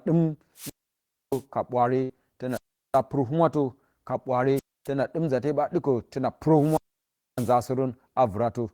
ɗim ka bware təna purə humwatə ka ɓwaare təna dɨm nzate ba ɗɨka təna purəhumwa anzasərən a vrabə